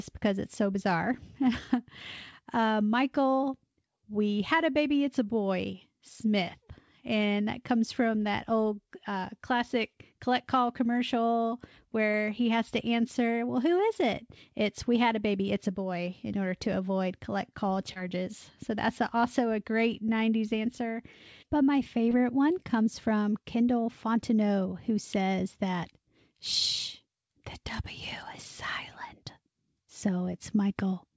just because it's so bizarre. uh, Michael, we had a baby, it's a boy, Smith. And that comes from that old uh, classic collect call commercial where he has to answer, Well, who is it? It's We Had a Baby, It's a Boy, in order to avoid collect call charges. So that's a, also a great 90s answer. But my favorite one comes from Kendall Fontenot, who says that, Shh the W is silent. So it's Michael